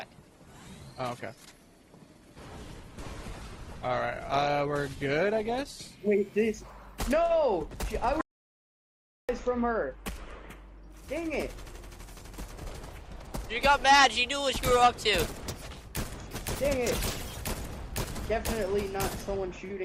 Oh okay. All right, uh, we're good, I guess. Wait, this. No, I was from her. Dang it. You got mad. She knew what you were up to. Dang it. Definitely not someone shooting